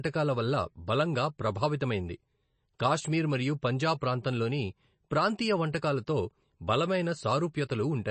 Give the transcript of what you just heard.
వంటకాల వల్ల బలంగా ప్రభావితమైంది, కాశ్మీర్ మరియు పంజాబ్ ప్రాంతంలోని ప్రాంతీయ వంటకాలతో బలమైన సారూప్యతలు